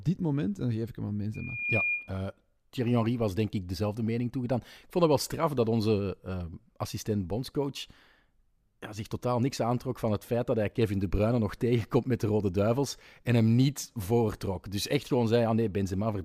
dit moment, dan geef ik hem aan Benzema. Ja, eh, Thierry Henry was denk ik dezelfde mening toegedaan. Ik vond het wel straf dat onze uh, assistent bondscoach ja, zich totaal niks aantrok van het feit dat hij Kevin De Bruyne nog tegenkomt met de Rode Duivels en hem niet voortrok. Dus echt gewoon zei, ah nee, Benzema